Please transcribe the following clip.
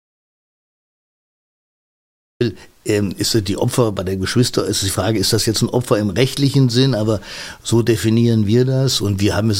will, ähm, ist es die Opfer bei der Geschwister, ist die Frage, ist das jetzt ein Opfer im rechtlichen Sinn? Aber so definieren wir das. Und wir haben es